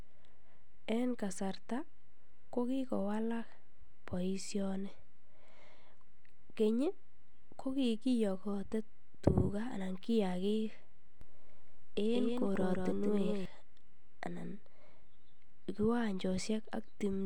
En kasarta ko kikowalak boisioni, keny ii ko kikiyokoti tuga anan kiyagik en koratinwek anan kiwanjosiek ak timdo